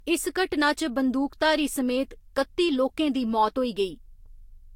इस घटना च बंदूकधारी समेत कत्ती लोकें दी मौत होई गेई।